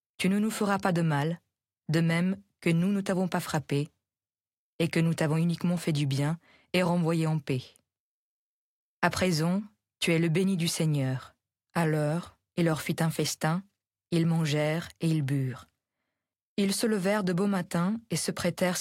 Tu ne nous feras pas de mal, de même que nous ne t'avons pas frappé, et que nous t'avons uniquement fait du bien et renvoyé en paix. À présent, tu es le béni du Seigneur. Alors, l'heure, il leur fit un festin, ils mangèrent et ils burent. Ils se levèrent de beau matin et se prêtèrent